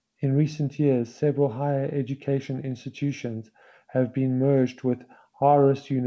In recent years, several higher education institutions have been merged with Aarhus